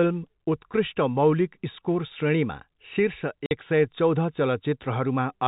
film उत्कृष्ट मौलिक score श्रेणीमा शीर्ष एक सय, चौध चलचित्रहरूमा